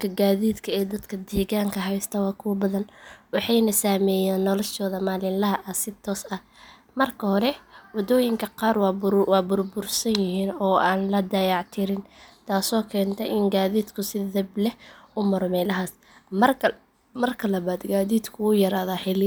gaadiidka ee dadka deegaanka haysta waa kuwo badan waxayna saameeyaan noloshooda maalinlaha ah si toos ah. Marka hore waddooyinka qaar waa burbursan yihiin oo aan la dayactirin taasoo keenta in gaadiidku si dhib leh u maro meelahaas. Marka labaad gaadiidku wuu yaraadaa xilliyada